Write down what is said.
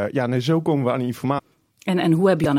ja, nee, zo komen we aan informatie. en, en hoe hebben dan